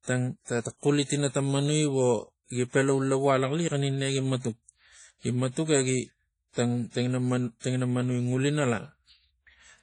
tang ta gi matuk gi matuk egi tang tang tangina manui ngulina la